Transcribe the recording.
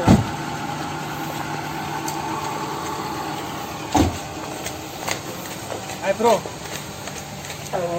Hai bro. Kita